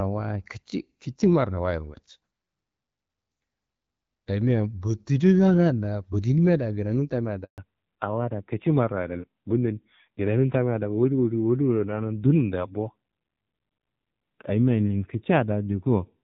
marrawayit kici kici marrawayit walci ayimia botiduronga da bodinimia da kranun tamia da awo da kici marrawayit rimi. Bundo kranimi tamia da woli woli ranum dunun da bo ayimia ninkica dayi njukuwo